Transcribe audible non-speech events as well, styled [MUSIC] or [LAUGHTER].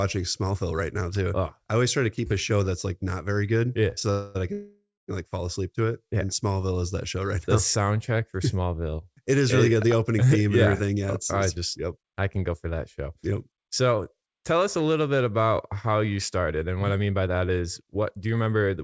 rewatching Smallville right now too. Oh. I always try to keep a show that's like not very good, yeah. so that I can like fall asleep to it. Yeah. And Smallville is that show right now. The soundtrack for [LAUGHS] Smallville. it is really it, good. The opening [LAUGHS] theme yeah. and everything. Yeah, it's, I it's, just yep. I can go for that show. Yep. So tell us a little bit about how you started and what mm-hmm. i mean by that is what do you remember